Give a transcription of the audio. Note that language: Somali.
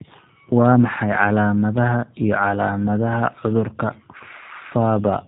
Waa maxay calaamadaha iyo calaamadaha cudurka Farber?